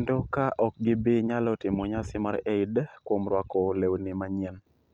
ka ok gibi nyalo timo nyasi mar Eid kuom rwako lewni manyien,